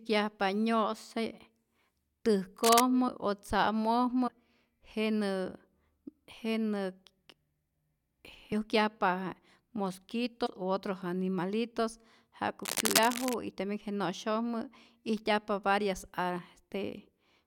tzyäjkyajpa nyo'se täjkojmä o tza'mojmä, jenä jenä nyujkyajpa mosquitos o otros animalitos ja'ku kyu'tyaju y tambien je no'syojmä ijtyajpa varias a te